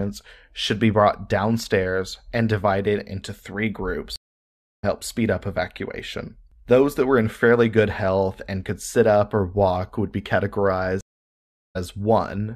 should be brought downstairs and divided into three groups help speed up evacuation. Those that were in fairly good health and could sit up or walk would be categorized as one